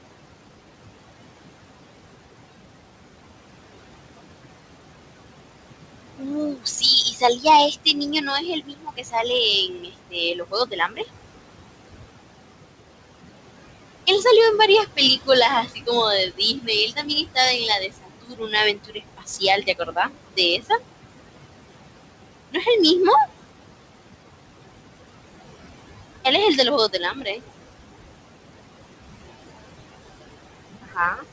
Uh, sí, y salía este niño, ¿no es el mismo que sale en este, los Juegos del Hambre? Él salió en varias películas así como de Disney. Él también estaba en la de Saturno, una aventura espacial, ¿te acordás de esa? ¿No es el mismo? Él es el de los Juegos del Hambre. Ajá.